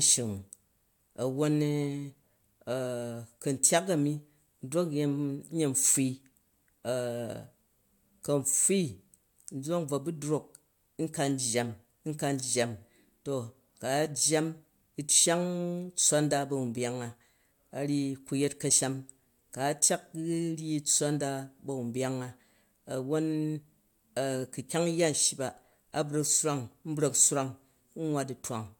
a̱za̱nshring a̱wwon kuntyak a̱mi ndrokn yen pfun, ku̱ n pfun, n drok, n bvo bu drok n kan jjam, n kam jjam, ku a jjam u̱ ryyi tssa-nda ba̱wumbayang a, a̱ ryyi ku yet ka̱sham ku̱ a tyak ryyi tssa-nda ba̱wum bayangi a, ku̱ kyang-yya anshiyi ba, a bra̱k swrang, n brak swrang nwwa du̱twang,